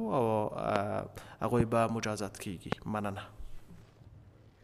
او هغه به مجازات کیږي مننه